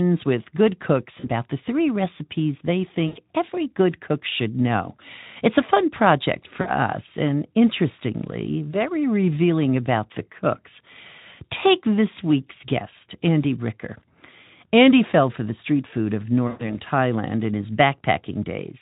with Good Cooks about the three recipes they think every good cook should know. It's a fun project for us, and interestingly, very revealing about the cooks. Take this week's guest, Andy Ricker. Andy fell for the street food of northern Thailand in his backpacking days,